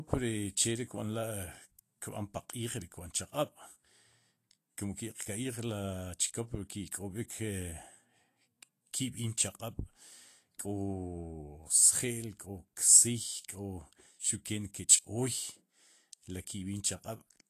ri che ri kb'anla' kb'an paq'iij i kb'an chaq'aab' kum ki'q ka'yij la chkop ki'k'ob'ik e ki'b'iin chaq'aab'k'o sji'l k'o ksiy, k'o xuqke neke ch'ooy ri ki'b'iin chaq'aab'ri